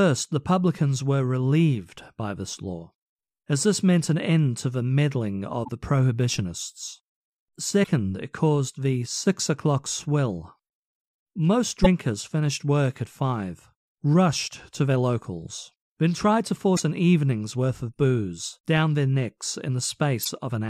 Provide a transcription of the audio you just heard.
First, the publicans were relieved by this law as this meant an end to the meddling of the prohibitionists. Second, it caused the six o'clock swill. Most drinkers finished work at five, rushed to their locals, then tried to force an evening's worth of booze down their necks in the space of an